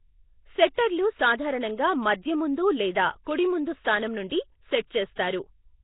సెట్టర్లు సాధారణంగా మధ్య ముందు లేదా కుడి ముందు స్థానం నుండి సెట్ చేస్తారు.